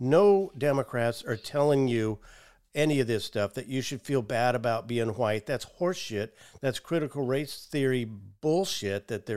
No Democrats are telling you any of this stuff that you should feel bad about being white. That's horseshit. That's critical race theory bullshit that they're